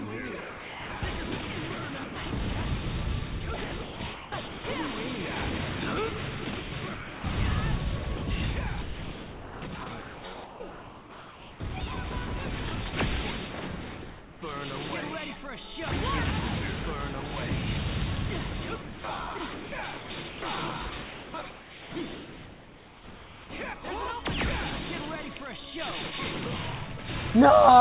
Burn away. Get ready for a shot. Burn away. Get ready for a show. No!